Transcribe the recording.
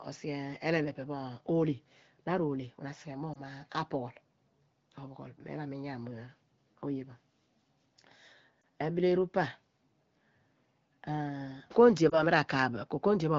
osique alell phe epe oleh na roleh ku na asique mum apughol obile eru pa akon dia pho mira kaaph